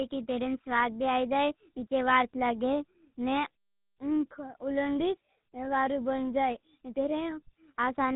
कि तेरें स्वाद भी आई जाए। चेवारत लागे ने उलन भीज वारू बन जाए। तेरें आसानी